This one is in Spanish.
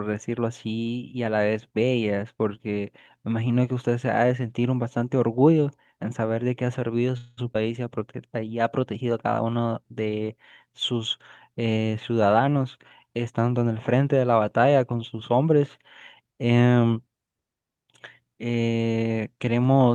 decirlo así, y a la vez bellas, porque me imagino que usted se ha de sentir un bastante orgullo en saber de que ha servido a su país y ha, prote- y ha protegido a cada uno de sus eh, ciudadanos, estando en el frente de la batalla con sus hombres. Em, eh, queremos